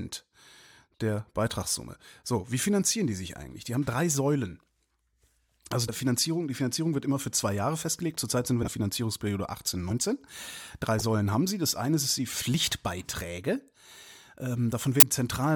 der Beitragssumme. So, wie finanzieren die sich eigentlich? Die haben drei Säulen. Also Finanzierung, die Finanzierung wird immer für zwei Jahre festgelegt. Zurzeit sind wir Finanzierungsperiode 18-19. Drei Säulen haben sie. Das eine ist die Pflichtbeiträge. Ähm, davon werden die zentralen